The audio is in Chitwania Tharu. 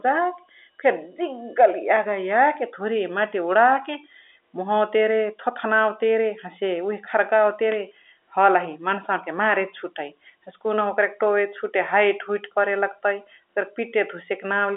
जा फेरी जिगल याग या के धुरी मटी उडा के मुहव तेरे थुथनाव तेरे हसे उहे खर्गाव तेरे हलही मन्साव के मरे छुटै । हसे कुनुहु ओकरहिके टोवे चुटे हैट हुइट करे लग्तै पिटा के धुसके नाउ